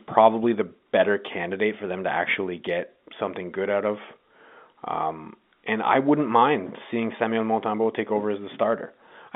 probably the better candidate for them to actually get something good out of. Um, and I wouldn't mind seeing Samuel Montembeault take over as the starter. I